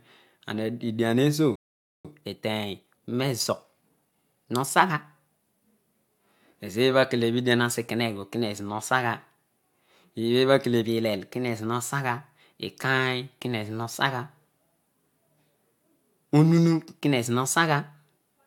edia esuo etany nezo osagha ezobho ebha kele ediai. asikeneyi obho kunezo sagha